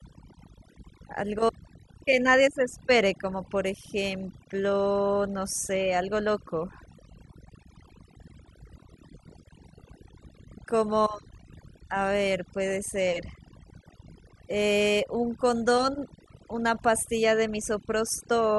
algo que nadie se espere, como por ejemplo, no sé, algo loco. Como, a ver, puede ser eh, un condón, una pastilla de misoprostol